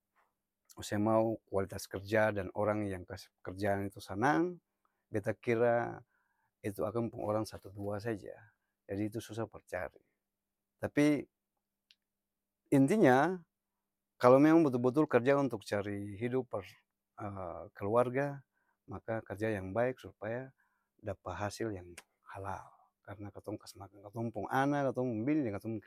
Ose mau kualitas kerja dan orang yang kasi pekerjaan itu sanang? Beta kira itu akang pung orang satu-dua saja, jadi itu susa par cari tapi, inti nya kalo memang betul-betul kerja untuk cari hidup par keluarga, maka karja yang baik supaya dapa hasil yang halal karna katong kas makang katong pung ana, katong pung bini deng katong pung